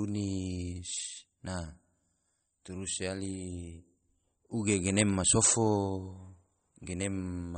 tuni, turus yali uge ganem ma sofo, ganem